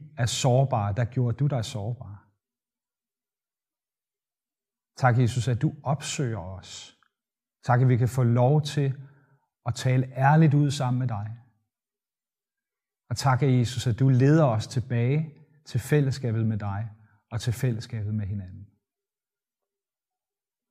er sårbare, der gjorde du dig sårbar. Tak, Jesus, at du opsøger os. Tak, at vi kan få lov til at tale ærligt ud sammen med dig. Og tak, Jesus, at du leder os tilbage til fællesskabet med dig og til fællesskabet med hinanden.